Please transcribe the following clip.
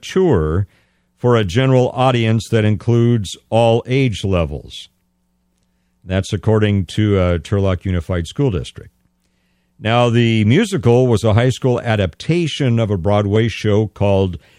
mature for a general audience that includes all age levels. That's according to uh, Turlock Unified School District. Now, the musical was a high school adaptation of a Broadway show called